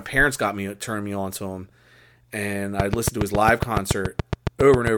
parents got me, turned me on to him. And I listened to his live concert over and